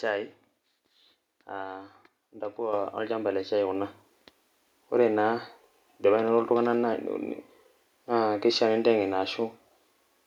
leshai , ntapuka olchamba le shai kuna ore na indipa ainoto ltunganak na kishakino nintengen